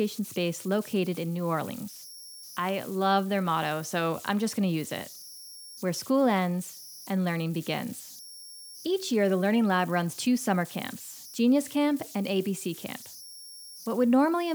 space located in New Orleans. I love their motto, so I'm just going to use it where school ends and learning begins. Each year, the Learning Lab runs two summer camps Genius Camp and ABC Camp. What would normally